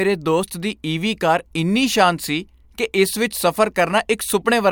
ਮੇਰੇ ਦੋਸਤ ਦੀ ਈਵੀ ਕਾਰ ਇੰਨੀ ਸ਼ਾਂਤ ਸੀ ਕਿ ਇਸ ਵਿੱਚ ਸਫ਼ਰ ਕਰਨਾ ਇੱਕ ਸੁਪਨੇ